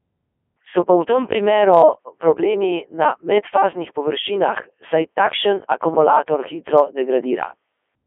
So pa v tem primeru problemi na medfaznih površinah, saj takšen akumulator hitro degradira.